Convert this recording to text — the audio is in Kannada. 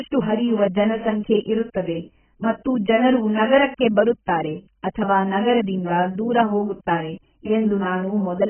ಹರಿಯುವ ಜನಸಂಖ್ಯೆ ಇರುತ್ತದೆ ಮತ್ತು ಜನರು ನಗರಕ್ಕೆ ಬರುತ್ತಾರೆ ಅಥವಾ ನಗರದಿಂದ ದೂರ ಹೋಗುತ್ತಾರೆ ಎಂದು ನಾನು ಮೊದಲೇ